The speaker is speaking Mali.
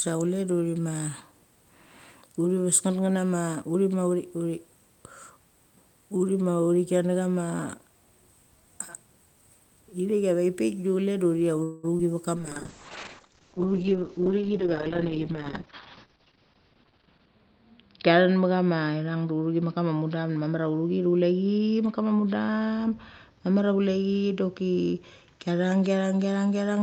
sa chule du uthi ma nganama uthi ma uthi ken na neccha chama i thek a vek pik du chle du uthia uthuchi vek kama, uthuchi diva chlan cha chimakianan ma chama ithang, da uthu chi metka ma mudam mamar a uthuchi du chule chi mek kama mudam mamar cha chule chi doki kia chang, kiachang kiachang, kiachang,